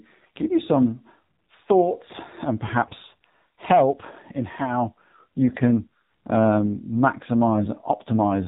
give you some thoughts and perhaps help in how you can um, maximize and optimize